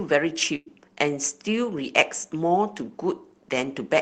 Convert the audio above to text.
very cheap and still reacts more to good than to bad